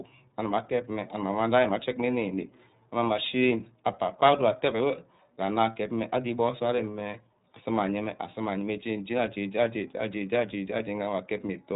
anim akep meh aguma ajemeh, meh inep inep anang akep meh iborno nsort iremeh asima ayemeh ayemeh jeni jeni jeni jeni ngeh asog mmeh isoh. Imang wor ije geh mang je igam meh ngee odor itemeh igameh iremeh ije, gba auugeh umeh orong eh ouen aje, je jagha among atene ijick ma ke ouen nje gee usor anor mma ate-tene adorn irom nne dene, igaha meh anor abbeh